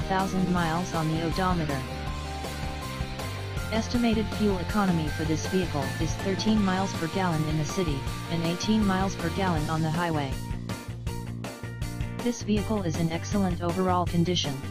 miles on the odometer. Estimated fuel economy for this vehicle is 13 miles per gallon in the city, and 18 miles per gallon on the highway. This vehicle is in excellent overall condition.